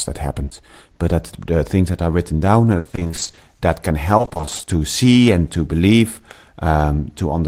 that happens. But that the things that are written down are things that can help us to see and to believe, um, to